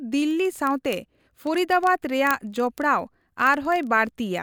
ᱫᱤᱞᱞᱤ ᱥᱟᱣᱛᱮ ᱯᱷᱚᱨᱤᱫᱟᱵᱟᱫᱽ ᱨᱮᱭᱟᱜ ᱡᱚᱯᱲᱟᱣ ᱟᱨᱦᱚᱸᱭ ᱵᱟᱹᱲᱛᱤᱭᱟ